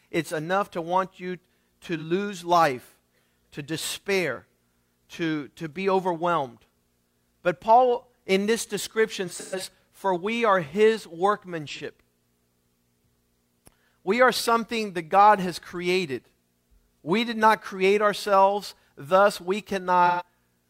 it's enough to want you to lose life, to despair, to, to be overwhelmed. But Paul, in this description, says, For we are his workmanship. We are something that God has created. We did not create ourselves, thus, we cannot